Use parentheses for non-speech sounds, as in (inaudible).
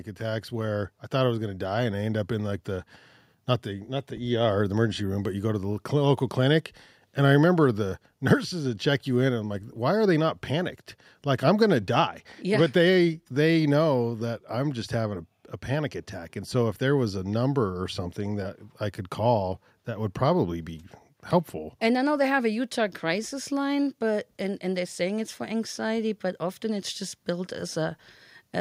attacks where i thought i was going to die and i end up in like the not the not the ER, the emergency room, but you go to the local clinic. And I remember the (laughs) nurses would check you in, and I'm like, why are they not panicked? Like I'm gonna die, yeah. but they they know that I'm just having a, a panic attack. And so if there was a number or something that I could call, that would probably be helpful. And I know they have a Utah crisis line, but and and they're saying it's for anxiety, but often it's just built as a